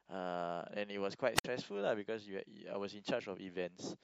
uh and it was quite stressful lah because you had it I was in charge of events